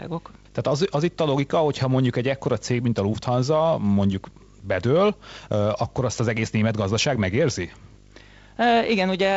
Tehát az, az itt a logika, hogyha mondjuk egy ekkora cég, mint a Lufthansa, mondjuk bedől, akkor azt az egész német gazdaság megérzi? Igen, ugye